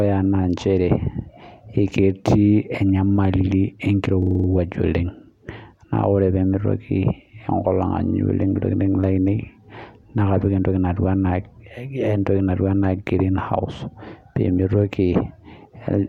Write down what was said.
naa njeree, eketii enyamali enkirowuaj oleng, naa ore pemeitoki enkolong anya oleng intokiting lainei na kapik entoki natuu anaa greenhouse peemitoki